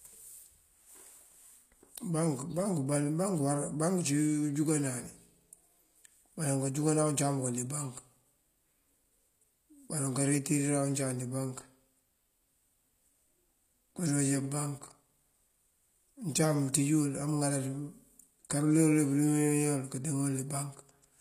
Ubanku ubanku ací unjúnkanani, baloŋ kanjúkanan uncáam bëkël dí bank, baloŋ karëtiriran uncáam dí bank. Kowí banjee bank, uncáam mënţíj uwël amëŋalaţ kara ulero uler këdu wen wena wul këndëŋ uwul dí bank.